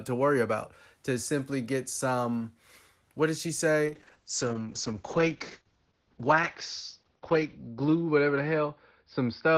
to worry about to simply get some what did she say some some quake wax quake glue whatever the hell some stuff